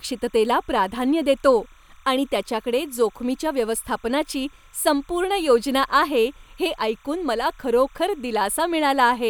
सुरक्षिततेला प्राधान्य देतो आणि त्याच्याकडे जोखमीच्या व्यवस्थापनाची संपूर्ण योजना आहे हे ऐकून मला खरोखर दिलासा मिळाला आहे.